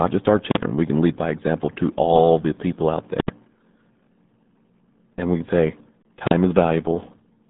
not just our children, we can lead by example to all the people out there. And we can say, time is valuable,